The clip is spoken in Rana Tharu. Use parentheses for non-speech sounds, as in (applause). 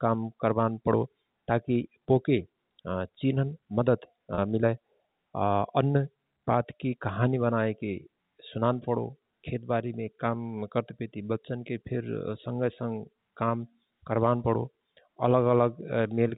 काम करवान पणो । ताकि बोके (hesitation) चिनह्न मद्दत मिलय, (hesitation) अन्न पात की कहानी बनाएके सुनान पणो, खेत बारीमे काम करतपेती बच्चनके फिर संगय संग काम करवान पणो । अलग–अलग मेलके